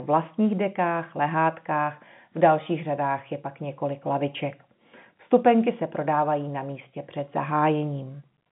vlastních dekách, lehátkách, v dalších řadách je pak několik laviček. Vstupenky se prodávají na místě před zahájením.